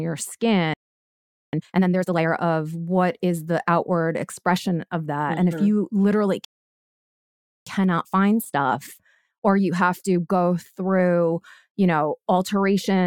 your skin, and then there's the layer of what is the outward expression of that. Mm-hmm. And if mm-hmm. you literally cannot find stuff, or you have to go through, you know, alterations